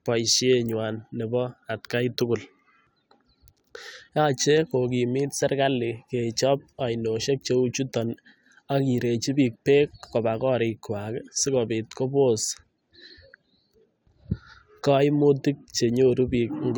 boisienywany nepo atkai tugul yoche kokimit serikal kechop ainosiek cheu chuto akirechi biik beek kopaa korikwa sikopit kobos koimutik chenyoru biik